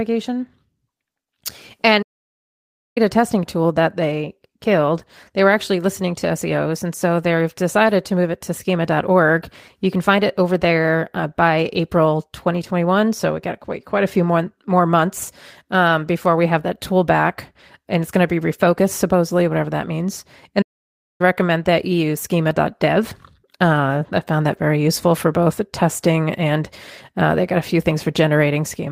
navigation. And data testing tool that they killed, they were actually listening to SEOs. And so they've decided to move it to schema.org. You can find it over there uh, by April 2021. So we got quite, quite a few more, more months um, before we have that tool back. And it's going to be refocused, supposedly, whatever that means. In recommend that you use schema.dev. Uh, I found that very useful for both testing and uh, they got a few things for generating schema.